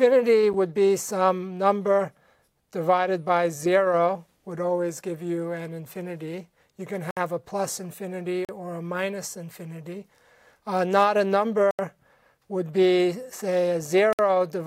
Infinity would be some number divided by 0 would always give you an infinity. You can have a plus infinity or a minus infinity. Uh, not a number would be, say, a 0